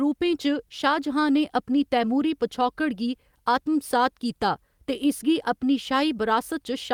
रूपें च, शाहजहां ने अपनी तैमूरी पछौकड़ गी आत्मसात कीता ते इसगी अपनी शाही बरासत च